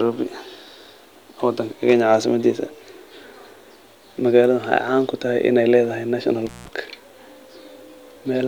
Nairobi, wadanka kenya caasaamadiisa. Magaaladan waxaay caan kutahay in ay leedahay National park meelaha